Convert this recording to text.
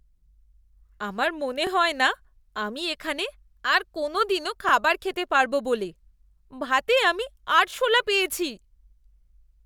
আমার মনে হয়না আমি এখানে আর কোনওদিনও খাবার খেতে পারব বলে, ভাতে আমি আরশোলা পেয়েছি।